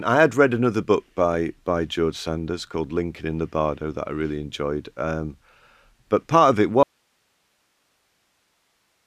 I had read another book by by George Saunders called Lincoln in the Bardo that I really enjoyed, um, but part of it was,